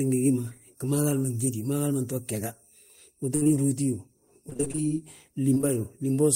ngi gi ma; Gi maa gi hali ma njedi, ngi maa gi hal ma nto gega, uto gí rúuti yoo, uto gí límba yoo, límba